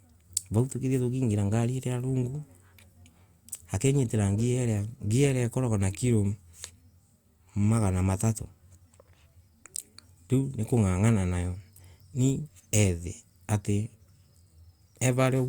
Vau tukithie tukingira ngarini au rungu. akinyitira ngia ina ikorogwa na kilo magana matatu. Riu nikung’ang’ana nayo ni heavy eti evana